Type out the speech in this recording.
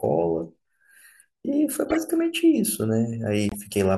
Coca-Cola e foi basicamente isso, né? Aí fiquei lá